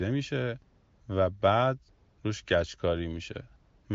میشه و بعد روش گچکاری میشه من